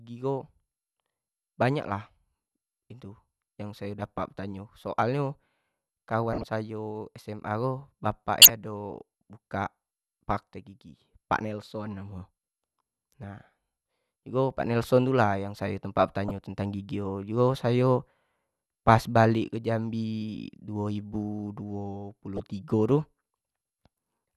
gigi ko banyak lah itu yang syo dapat betanyo soal nyo kawan sayo SMA ko, bapak nyo ado bukak praktek gigi, pak nelson namo nyo, jadi pak nelson lah tempat sayo betanyo tentang gigi, di sayo pas balek kejambi 2023 tu